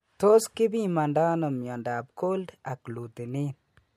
Tos kipimandano myondab Cold agglutinin?